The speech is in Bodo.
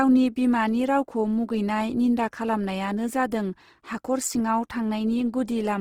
गावनि बिमानि रावखौ मुगैनाय निन्दा खालामनायानो जादों हाखर सिङाव थांनायनि गुदि लामा.